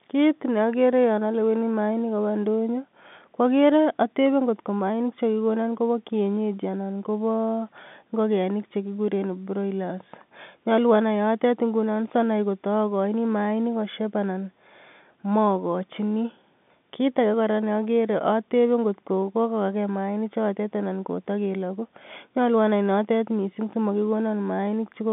Kit ne agere yon aleweni maanik koba indonyo, ko agere, atebe ngot ko maanik che kagikonan kobo kienyeji anan kobo ingogenik che kuguren broilers. Nyalu anai yotet ingunon si anai ngotagoini maanik kosyep anan magochini. Kit age kora ne agere atebe ngot ko kogogage maanik chotet anan kotagelagu. Nyalu anai notet mising simakigonan maanik